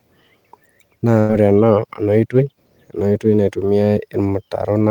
naa ore ena oitoi naitumiai irmuraon